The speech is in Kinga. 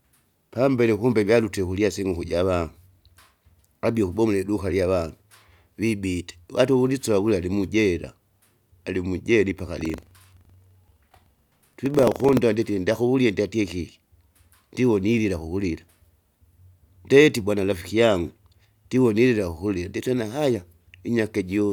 pambele kumbe galute kulyasi ing'uku java, adi ukubonga iduka lyavanu, vibite vati uvundisova wurya alimijera, alimujera ipaka lino, twiba okonda nditie ndyakuwulie ndyatie keki, ndivo nilila kukulila, ndeti bwana rafiki yangu. ndivo nilila ukurya ndite une haya, inyake juwe.